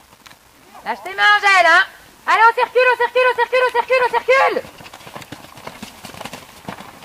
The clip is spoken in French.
Lâche tes mains, Angèle, hein. Allez, on circule, on circule, on circule, on circule, on circule.